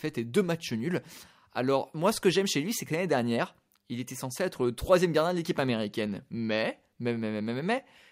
défaites et 2 matchs nuls. Alors, moi, ce que j'aime chez lui, c'est que l'année dernière, il était censé être le troisième gardien de l'équipe américaine. Mais, mais, mais, mais, mais,